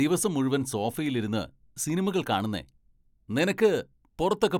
ദിവസം മുഴുവൻ സോഫയിൽ ഇരുന്ന് സിനിമകൾ കാണുന്നെ ? നിനക്ക് പുറത്തൊക്കെ